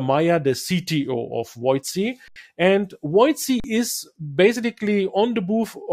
Mayr, the CTO of voidsy. And voidsy is basically on the booth